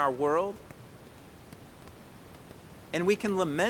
our world, and we can lament